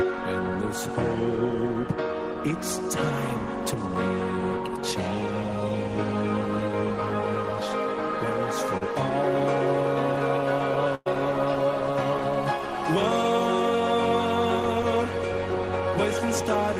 and there's hope. It's time to make a change once for all. One, can start